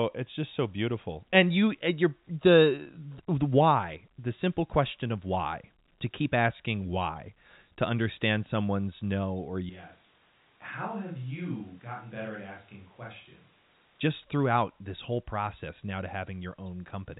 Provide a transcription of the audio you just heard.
It's just so beautiful. And you, uh, you're the, the why. The simple question of why. To keep asking why, to understand someone's no or yes. How have you gotten better at asking questions just throughout this whole process now to having your own company?